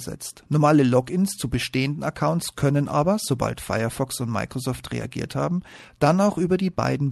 umsetzt. Normale Logins zu bestehenden Accounts können aber, sobald Firefox und Microsoft reagiert haben, dann auch über die beiden